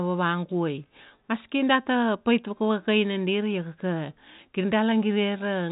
na vavguai. Maski data pait vakavakaina dir, iakaka kir da la gire ra